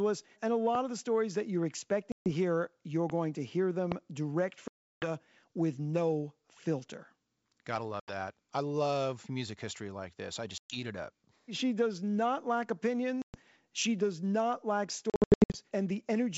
And a lot of the stories that you're expecting hear, you're going to hear them direct from Linda with no filter. Gotta love that. I love music history like this. I just eat it up. She does not lack opinions. She does not lack stories, and the energy